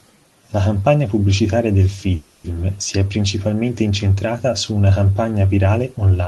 La campagna pubblicitaria del film si è principalmente incentrata su una campagna virale